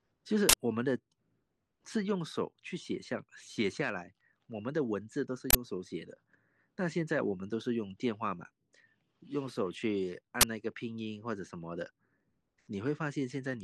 就是我们的是用手去写下写下来，我们的文字都是用手写的。那现在我们都是用电话嘛，用手去按那个拼音或者什么的，你会发现现在你